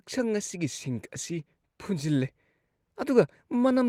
ꯆꯥꯛꯁꯪ ꯑꯁꯤꯒꯤ ꯁꯤꯡꯛ ꯑꯁꯤ ꯐꯨꯟꯖꯤꯜꯂꯦ ꯑꯗꯨꯒ ꯃꯅꯝ